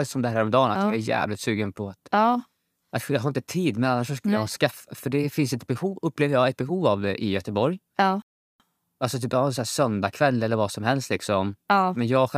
faktiskt om det här om dagen, att ja. jag är jävligt sugen på att... Ja. att jag har inte tid, men annars skulle Nej. jag skaffa... För det finns ett behov, upplever jag, ett behov av det i Göteborg. Ja. Alltså typ ja, så söndagkväll eller vad som helst. Liksom. Ja. Men jag